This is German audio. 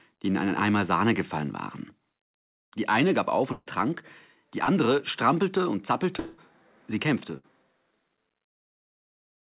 die in einen Eimer Sahne gefallen waren. Die eine gab auf und ertrank, die andere strampelte und zappelte, sie kämpfte.